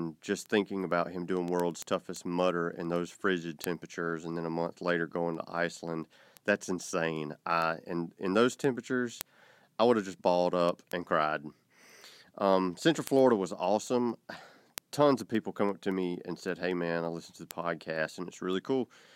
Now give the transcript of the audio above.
just thinking about him doing world's toughest Mudder in those frigid temperatures and then a month later going to Iceland, that's insane. I, and in those temperatures, I would have just balled up and cried. Um, Central Florida was awesome. Tons of people come up to me and said, "Hey, man, I listened to the podcast and it's really cool,"